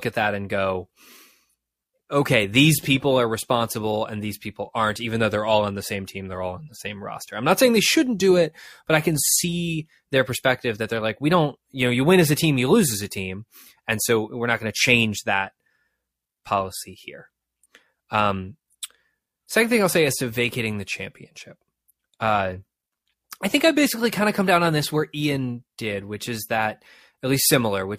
at that and go, okay, these people are responsible and these people aren't, even though they're all on the same team, they're all on the same roster. I'm not saying they shouldn't do it, but I can see their perspective that they're like, we don't, you know, you win as a team, you lose as a team. And so we're not going to change that policy here. Um, second thing I'll say is to vacating the championship. Uh, I think I basically kind of come down on this where Iain did, which is that at least similar, which